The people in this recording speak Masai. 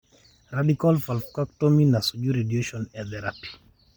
Rdical vulvectomy nesuju radiation therapy.